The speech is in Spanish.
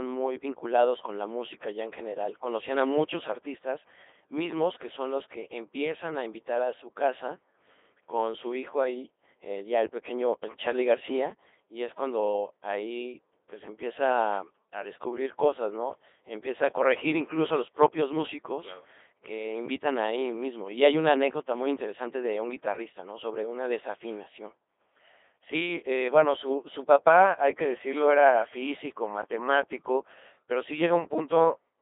muy vinculados con la música ya en general, conocían a muchos artistas mismos que son los que empiezan a invitar a su casa con su hijo ahí, eh, ya el pequeño Charlie García, y es cuando ahí pues empieza a descubrir cosas, ¿no? Empieza a corregir incluso a los propios músicos que invitan ahí mismo. Y hay una anécdota muy interesante de un guitarrista, ¿no? Sobre una desafinación. Sí, eh, bueno, su, su papá, hay que decirlo, era físico, matemático, pero sí llega un punto